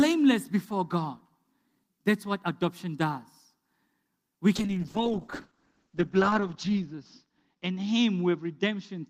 blameless before God. That's what adoption does. We can invoke the blood of Jesus and Him with redemption